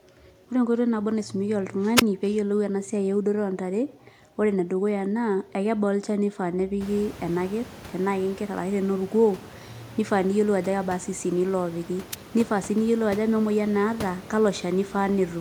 Ore enkoitoi nabo naisumieki oltung'ani peyiolou enasiai eudoto ontare, ore enedukuya naa, ekebaa olchani oifaa nepiki enaker, tenaa kenker arashu tenaa orkuo, nifaa niyiolou ajo kebaa sisiini lopiki. Nifaa si niyiolou ajo amaa emoyian naata, kalo shani ifaa netum.